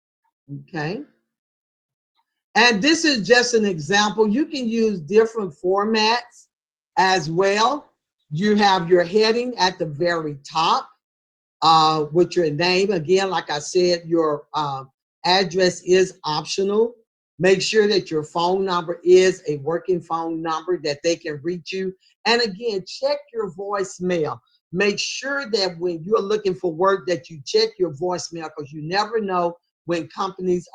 Okay. And this is just an example. You can use different formats as well. You have your heading at the very top uh, with your name. Again, like I said, your uh, Address is optional. Make sure that your phone number is a working phone number that they can reach you. And again, check your voicemail. Make sure that when you're looking for work that you check your voicemail because you never know when companies